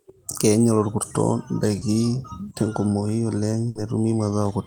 keinyal olkurto ndaikinte nkumoi oleng netumi mazao